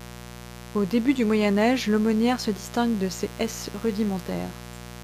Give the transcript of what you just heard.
Au début du Moyen Âge, l'aumônière se distingue de ces s rudimentaires.